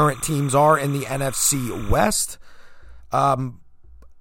current teams are in the NFC West. Um,